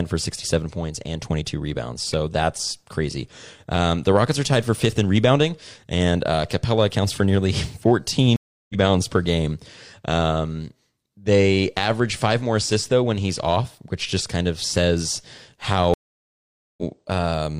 for 67 points and 22 rebounds. So that's crazy. Um, the Rockets are tied for fifth in rebounding, and uh, Capela accounts for nearly 14 rebounds per game. Um, they average five more assists, though, when he's off, which just kind of says how um,